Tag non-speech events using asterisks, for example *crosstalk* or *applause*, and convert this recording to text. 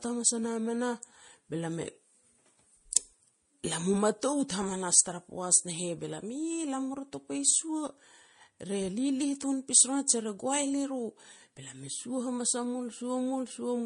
hamas a nam e nah, be lam e *noise* lam mu matout hamanas tara poaj ne heh be lam e *hesitation* la mu re topei sua, re lilih tun pis ru an je re guael i ru. Be lam e sua hamas a mul, sua mul, sua